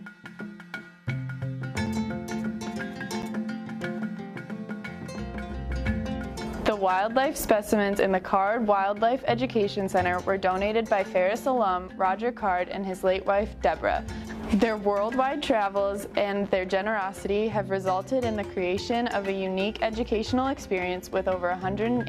wildlife specimens in the Card Wildlife Education Center were donated by Ferris alum Roger Card and his late wife Deborah. Their worldwide travels and their generosity have resulted in the creation of a unique educational experience with over 180